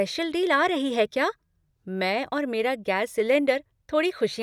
Special deal आ रही है क्या? मैं और मेरा गैस सिलेन्डर थोड़ी खुशियाँ